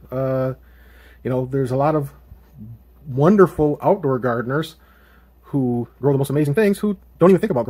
uh, you know, there's a lot of wonderful outdoor gardeners who grow the most amazing things who don't even think about